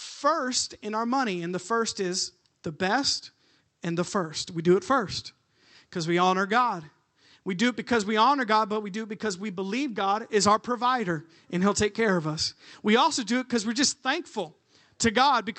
first in our money. And the first is the best and the first. We do it first because we honor God. We do it because we honor God, but we do it because we believe God is our provider and He'll take care of us. We also do it because we're just thankful to God because